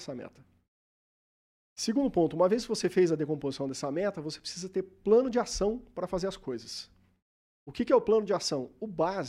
essa meta. Segundo ponto, uma vez que você fez a decomposição dessa meta, você precisa ter plano de ação para fazer as coisas. O que, é o plano de ação? O básico.